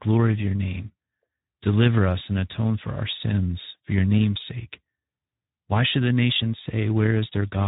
glory of your name. Deliver us and atone for our sins, for your name's sake. Why should the nations say, Where is their